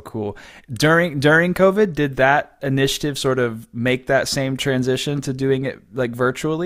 cool during during covid did that initiative sort of make that same transition to doing it like virtually